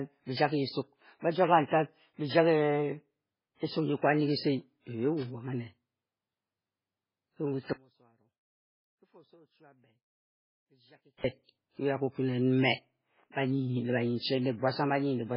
byi jaa ke esuk ba jua kantan byi esuk nyi kwan nyi kisi be byi wa owang ene nke byi muu tiim kiked nki byi da kwu kwuju nen mme banyi nyi ne banyinyi ne